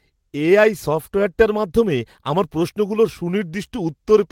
AI সফ্টওয়্যারটার মাধ্যমে আমার প্রশ্নগুলোর সুনির্দিষ্ট উত্তর